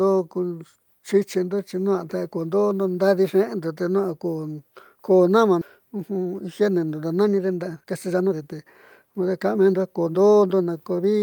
ndo'o xiichindo xi a kundo'ondo ndaadi xe'endo te nuja ako'o nama igienendo dananide castellanode te ka'a nevendo ja koo ndo'ondo nako